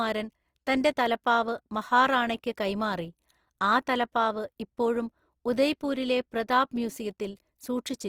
തന്റെ തലപ്പാവ് മഹാറാണയ്ക്ക് കൈമാറി, ആ തലപ്പാവ് ഇപ്പോഴും ഉദയ്പൂരിലെ പ്രതാപ് മ്യൂസിയത്തിൽ സൂക്ഷിച്ചിരിക്കുന്നു.